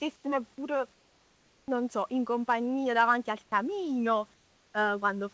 Stessemo pur, non so, in compagnia davanti al camino, quando